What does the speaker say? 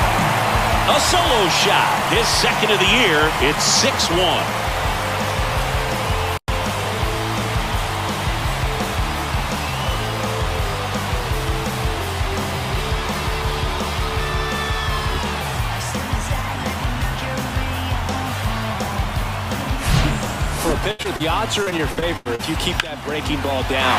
A solo shot, his second of the year. It's 6-1. pitcher, the odds are in your favor if you keep that breaking ball down.